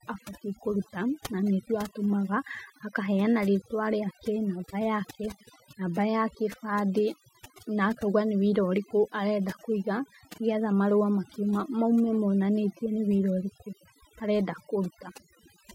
abatiĩ kũruta na nĩcio atũmaga, akaheana rĩtwa rĩake, namba yake, namba ya kĩbandĩ na akauga nĩ wĩra ũrĩkũ arenda kũiga nĩgetha marũa makiuma maume monanĩtie nĩ wĩra ũrĩkũ arenda kũruta.